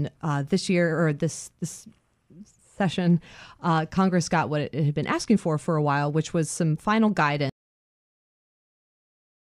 uh, this year or this this session, uh, Congress got what it had been asking for for a while, which was some final guidance